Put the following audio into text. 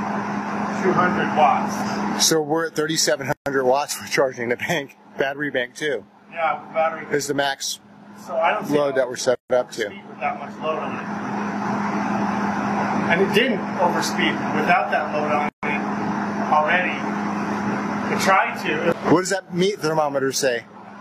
two hundred watts. So we're at 3,700 watts. We're charging the bank, battery bank too. Yeah, battery. Is the max so I don't load that we're set up to. With that much load on it. And it didn't overspeed without that load on it already. It tried to. What does that meat thermometer say?